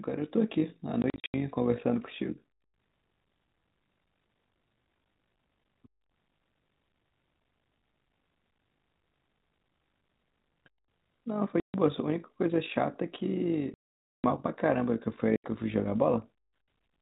agora eu tô aqui, à noitinha, conversando contigo. Não, foi boa. só A única coisa chata é que mal pra caramba, que eu falei que eu fui jogar bola.